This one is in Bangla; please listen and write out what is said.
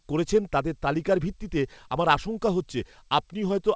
করেছেন তাদের তালিকার ভিত্তিতে আমার আশঙ্কা হচ্ছে আপনি হয়তো